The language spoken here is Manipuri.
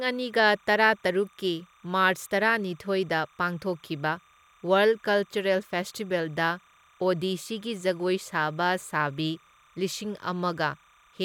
ꯑꯅꯤꯒ ꯇꯔꯥꯇꯔꯨꯛꯀꯤ ꯃꯥꯔꯆ ꯇꯔꯥꯅꯤꯊꯣꯢꯗ ꯄꯥꯡꯊꯣꯛꯈꯤꯕ ꯋꯥꯔꯜꯗ ꯀꯜꯆꯔꯦꯜ ꯐꯦꯁꯇꯤꯕꯦꯜꯗ ꯑꯣꯗꯤꯁꯤꯒꯤ ꯖꯒꯣꯏ ꯁꯥꯕ ꯁꯥꯕꯤ ꯂꯤꯁꯤꯡ ꯑꯃꯒ